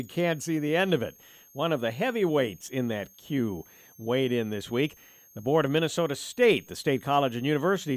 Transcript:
can't see the end of it. One of the heavyweights in that queue weighed in this week. The Board of Minnesota State, the state college and university